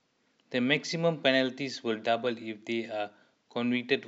the maximum penalties will double if they are convicted